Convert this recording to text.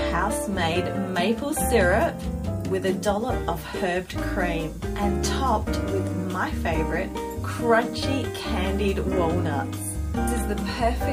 house made maple syrup with a dollop of herbed cream and topped with my favourite crunchy candied walnuts. This is the perfect